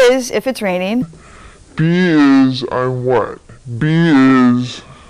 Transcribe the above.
is if it's raining, B is I'm wet, B is